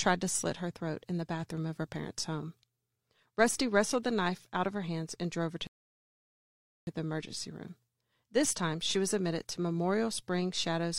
tried to slit her throat in the bathroom of her parents' home. Rusty wrestled the knife out of her hands and drove her to the emergency room. This time, she was admitted to Memorial Spring Shadows